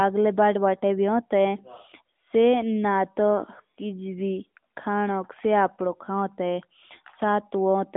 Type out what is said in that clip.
अगले स्नान स्नान भी होन ते से खानोक अपना खाओ ते घर को खानो खाओ